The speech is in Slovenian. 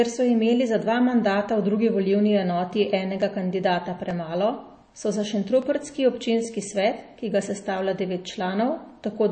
Ker so imeli za dva mandata v drugi volilni enoti enega kandidata premalo, so za šentrupertski občinski svet, ki ga sestavlja devet članov, tako